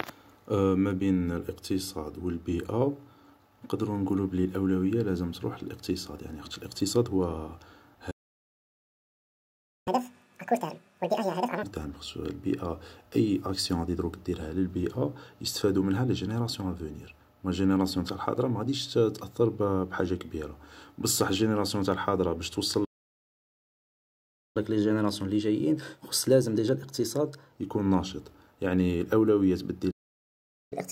ما بين الاقتصاد و البيئة نقدرو نقولو بلي الأولوية لازم تروح للاقتصاد يعني خاطش الاقتصاد هو هدف آ كور ترم و البيئة هي هدف آ لونغ ترم خاطرش البيئة أي أكسيون غادي دروك ديرها للبيئة يستفادو منها لي جينيراسيون أفونير و لجنيراسيون تاع الحاضرة ماغاديش تتأثر بحاجة كبيرة بصح جينيراسيون تاع الحاضرة باش توصلك لي جينيراسيون لي جايين خص لازم ديجا الاقتصاد يكون نشيط يعني الأولوية تبدي